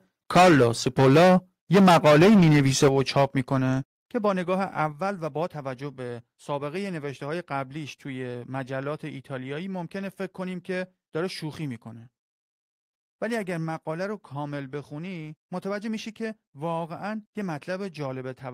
کارلو سیپولا یه مقاله می نویسه و چاپ میکنه که با نگاه اول و با توجه به سابقه نوشته های قبلیش توی مجلات ایتالیایی ممکنه فکر کنیم که داره شوخی میکنه ولی اگر مقاله رو کامل بخونی متوجه میشی که واقعا یه مطلب جالب